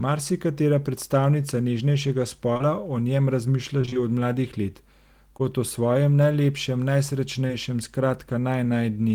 Marsikatera predstavnica nežnejšega spola o njem razmišlja že od mladih let, kot o svojem, najlepšem, najsrečnejšem, skratka naj naj